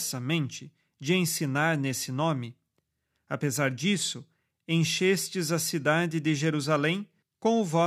expressamente de ensinar nesse nome? Apesar disso, enchestes a cidade de Jerusalém com o vosso